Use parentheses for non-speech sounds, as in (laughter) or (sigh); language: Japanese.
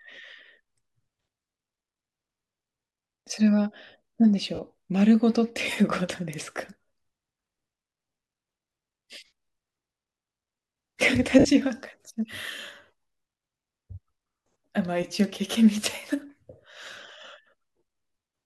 それは、何でしょう。丸ごとっていうことですか (laughs) 形は感じないあ、まあ一応経験みたいな。